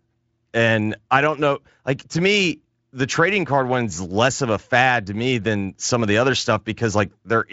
And I don't know like to me the trading card one's less of a fad to me than some of the other stuff because like there